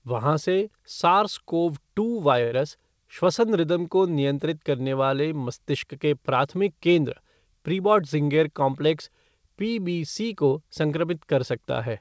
वहाँ से, SARS CoV two virus, श्वसन रिदम को नियंत्रित करने वाले मस्तिष्क के प्राथमिक केंद्र प्रीबोटज़िन्गेर काम्प्लेक्स पीबीसी को संक्रमित कर सकता है।